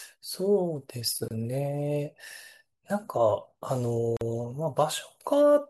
そうですね。なんか、あのーまあ、場所かっ